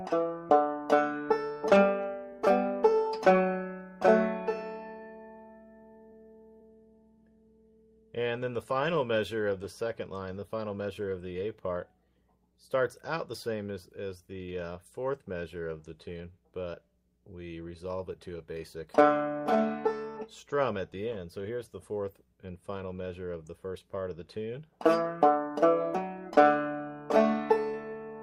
And then the final measure of the second line, the final measure of the A part, starts out the same as, as the uh, fourth measure of the tune, but we resolve it to a basic strum at the end. So here's the fourth and final measure of the first part of the tune.